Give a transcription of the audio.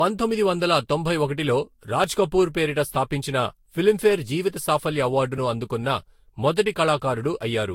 పంతొమ్మిది వందల తొంభై ఒకటిలో, రాజ్ కపూర్ పేరిట స్థాపించిన ఫిల్మ్ఫేర్ జీవిత సాఫల్య అవార్డును అందుకున్న మొదటి కళాకారుడు అయ్యారు.